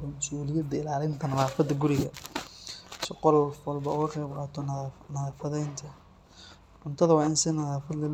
masuuliyadda ilaalinta nadaafadda guriga, si qof walba uga qayb qaato nadaafadeynta. Cuntada waa in si nadaafad leh